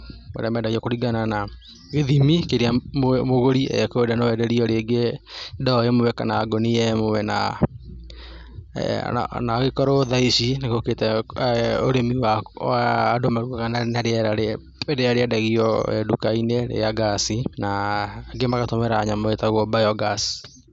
kũringana na gĩthimi kĩrĩa mũgũri ekwenda no enderio rĩngĩ ndo ĩmwe kana ngũnia ĩmwe na ona angĩkorwo thaa ici nĩgũkĩte ũrĩmi wa andũ mararuga na rĩera rĩa, rĩrĩa rĩendagio duka-inĩ rĩa gas na angĩ magagĩtũmĩra nyamũ ĩtagwo bio-gas